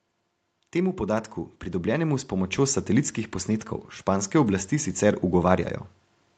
Temu podatku, pridobljenemu s pomočjo satelitskih posnetkov, španske oblasti sicer ugovarjajo.